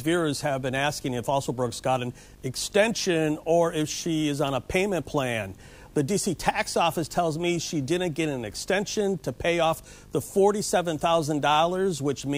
viewers have been asking if Alsobrooks got an extension or if she is on a payment plan. The DC tax office tells me she didn't get an extension to pay off the $47,000, which